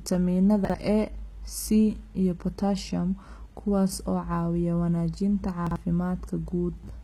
fiitamiinada A, C iyo potassium kuwaas oo caawiya wanaajinta caafimaadka guud.